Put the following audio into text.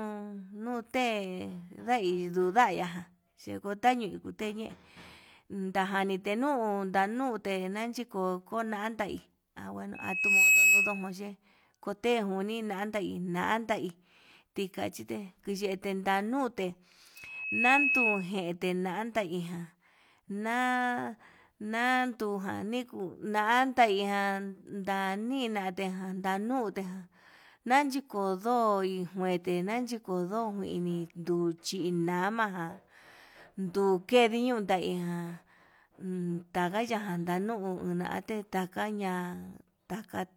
nuu nute nudai naján, xhekutañuu kuxheñe ndajanite nuu ndanute nai chiko konantai anduga tumodo nuduu yee, kute njuni nantai nantai chikachite kunete ndandute nanduu jete nantai nán, na na juna nikuu nantai ján na nandina ten ján janute ján nachiko ndoi njute nanyiko ndo'o jo ini nduchi nama jan, ndukeni ñiu jaijan tanga ya'á ndanuu nunate taya ña'a takate